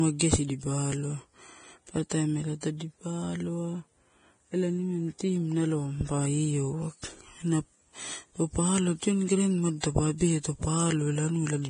a gegesi dipa alo, papara taim tadipa aloa. Elai nimani team nalo mampa iouwa, kaina taupa aloa, tioni grand umado taupa abeia taupa aloe ela anua